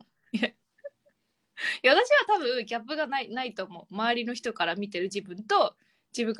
いや私は多分ギャップがないないと思う周りの人から見てる自分と自分